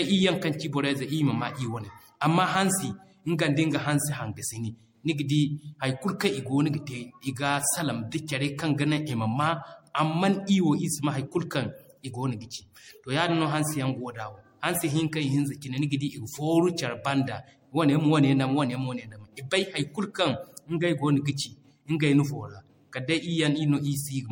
ii yaŋ kaŋ ci borey ze ii ma maa ii waney. Amma hansi nga dinga hansi hanga sine niga di hay kulu kaŋ i goono ga te i ga salaŋ da care kaŋ ga naŋ i ma maa, amma ii wo ii si maa hay kulu kaŋ i goono ga ci. To yaadin no hansi yaŋ go da. Hansi hinka i hinza niga di iga fooru care banda wane ma wane nama wane ma wane nama iga bay hay kulu kaŋ ngay goono ga ci ngay nufo ra kal day ii yaŋ ii no si ga